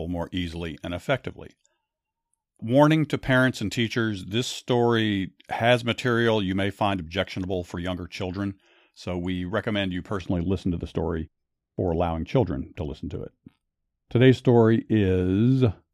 more easily and effectively. Warning to parents and teachers this story has material you may find objectionable for younger children, so we recommend you personally listen to the story or allowing children to listen to it. Today's story is